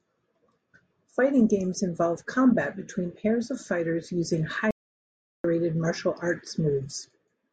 Fighting games involve combat between pairs of fighters using highly exaggerated martial arts moves.